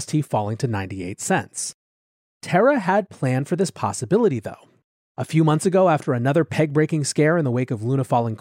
UST falling to 98 cents. Terra had planned for this possibility, though. A few months ago, after another peg breaking scare in the wake of Luna falling